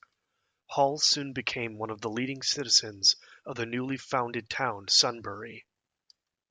Hall soon became one of the leading citizens of the newly founded town, Sunbury.